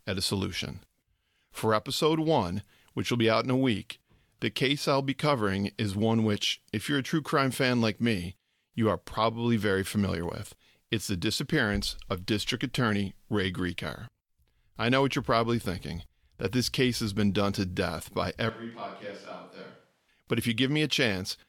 at a solution. For episode one, which will be out in a week, the case I'll be covering is one which, if you're a true crime fan like me, you are probably very familiar with. It's the disappearance of District Attorney Ray Gricar. I know what you're probably thinking that this case has been done to death by every podcast out there. But if you give me a chance,